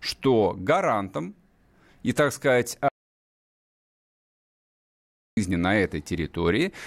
что гарантом и, так сказать, а, жизни на этой территории